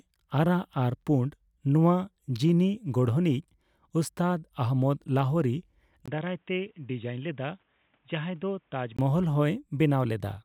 ᱟᱨᱟᱜ ᱟᱨ ᱯᱩᱸᱬ, ᱱᱚᱣᱟ ᱡᱤᱱᱤᱜᱚᱬᱦᱚᱱᱤᱡ ᱩᱥᱛᱟᱫ ᱚᱦᱢᱚᱫ ᱞᱟᱦᱳᱨᱤ ᱫᱟᱨᱟᱭ ᱛᱮᱭ ᱰᱤᱡᱟᱭᱤᱱ ᱞᱮᱫᱟ, ᱡᱟᱸᱦᱟᱭ ᱫᱚ ᱛᱟᱡᱢᱚᱦᱚᱞ ᱦᱚᱸᱭ ᱵᱮᱱᱟᱣ ᱞᱮᱫᱟ ᱾